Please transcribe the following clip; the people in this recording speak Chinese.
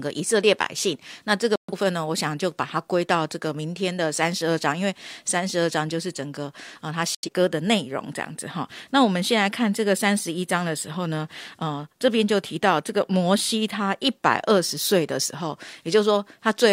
个以色列百姓，那这个分呢，我想就把它归到这个明天的三十二章，因为三十二章就是整个啊他写歌的内容这样子哈。那我们先来看这个三十一章的时候呢，呃，这边就提到这个摩西他一百二十岁的时候，也就是说他最